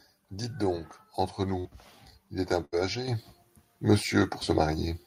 Dites donc… entre nous… il est un peu âgé, Monsieur, pour se marier…